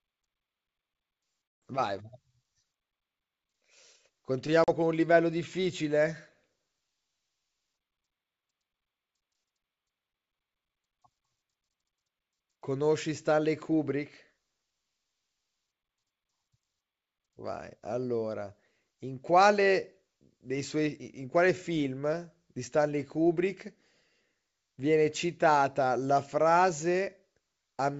Vai, vai. continuiamo con un livello difficile. Conosci Stanley Kubrick? Vai, allora, in quale, dei suoi, in quale film di Stanley Kubrick viene citata la frase I'm